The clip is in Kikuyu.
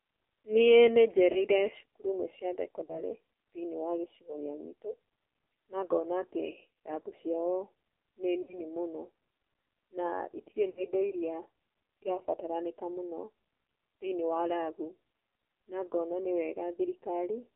Niĩ nĩnjereire cukuru imwe cia thekondarĩ, thĩiniĩ wa gĩcigo gĩa gwitũ, na ngona atĩ rambu ciao nĩ nini mũno na itirĩ indo irĩa irabataranĩka mũno thĩiniĩ wa rambu, na ngona nĩwega thirikari,